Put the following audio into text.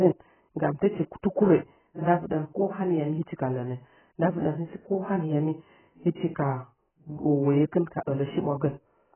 ɓaringam tɨchi tukura nda vɨdən kohaniyami htchi ka lənəu nda vɨɗəu hɨchi ko haniyami hɨchi ka wowoyekin ka ələ shiɓwagon